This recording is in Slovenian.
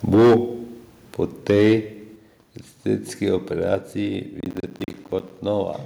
bo po tej estetski operaciji videti kot nova.